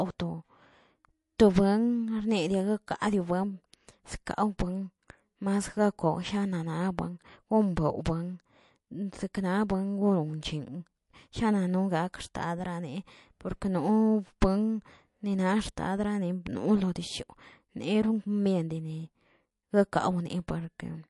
likawto to buen arnirio rarkadio buen skawbuen, masjako shanana buen gombo buen seknabuen gono chin shana no gak xtadrane porque no puen ni naxtadrani lodishoꞌo nero miendeni guekawni por ke